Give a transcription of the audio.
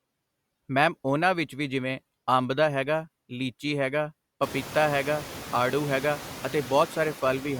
ma'am ਉਹਨਾਂ ਵਿੱਚ ਵੀ ਜਿਵੇਂ- ਅੰਬ ਦਾ ਹੈਗਾ, ਲੀਚੀ ਹੈਗਾ, ਪਪੀਤਾ ਹੈਗਾ, ਆੜੂ ਹੈਗਾ ਅਤੇ ਬਹੁਤ ਸਾਰੇ ਫ਼ਲ਼ ਵੀ